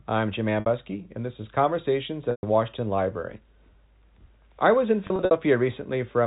I'm Jim Ambuske, and this is Conversations at Washington Library. I was in Philadelphia recently for a